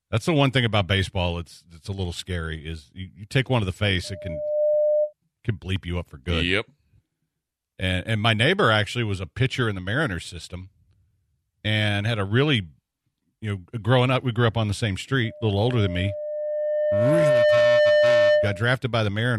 that's the one thing about baseball. It's it's a little scary. Is you, you take one to the face, it can can bleep you up for good. Yep. And and my neighbor actually was a pitcher in the Mariners system, and had a really, you know, growing up we grew up on the same street, a little older than me really talented dude, got drafted by the Mariners,